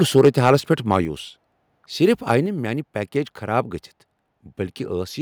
صورتحالس پیٹھ مایوس۔ صرف آیہ نہٕ میانہِ پیکج خراب گژھِتھ، بلكہِ ٲس یہ